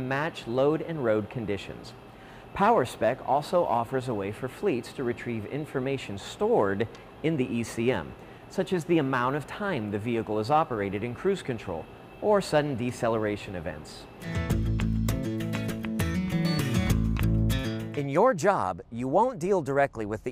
match load and road conditions. PowerSpec also offers a way for fleets to retrieve information stored in the ECM, such as the amount of time the vehicle is operated in cruise control or sudden deceleration events. In your job, you won't deal directly with the